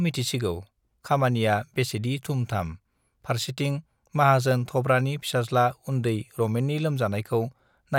मिथिसिगौ खामनिया बेसेदि थुम थाम फारसेथिं माहाजोन थब्रानि फिसाज् ला उन् दै रमेननि लोमजानायखौ